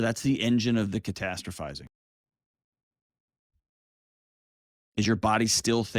that's the engine of the catastrophizing. Is your body still